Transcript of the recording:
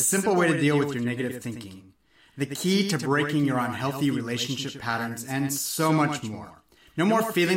simple way to deal with your negative thinking, the key to breaking your unhealthy relationship patterns, and so much more. No more feeling